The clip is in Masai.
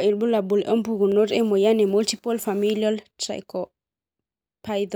ilbulabul ompukunot emoyian e Multiple familial trichoepithelioma?